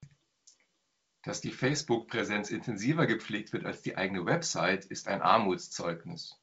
Dass die Facebook-Präsenz intensiver gepflegt wird als die eigene Website, ist ein Armutszeugnis.